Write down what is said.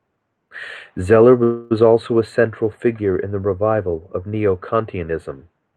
Zeller was also a central figure in the revival of neo-Kantianism.